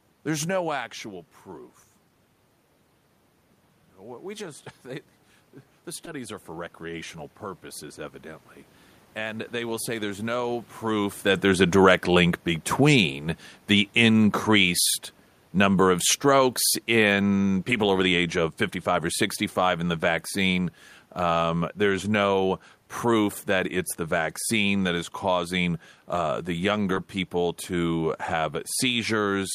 there's no actual proof. We just, they, the studies are for recreational purposes, evidently. And they will say there's no proof that there's a direct link between the increased number of strokes in people over the age of 55 or 65 in the vaccine. Um, there's no proof that it's the vaccine that is causing uh, the younger people to have seizures,